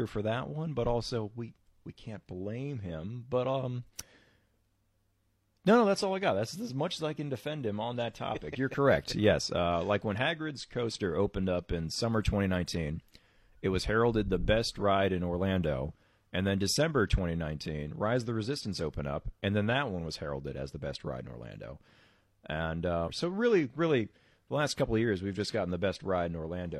for that one, but also we we can't blame him. But um, no, no, that's all I got. That's as much as I can defend him on that topic. You're correct. yes, uh, like when Hagrid's coaster opened up in summer 2019, it was heralded the best ride in Orlando. And then December 2019, Rise of the Resistance opened up, and then that one was heralded as the best ride in Orlando. And um, So really, really, the last couple of years we've just gotten the best ride in Orlando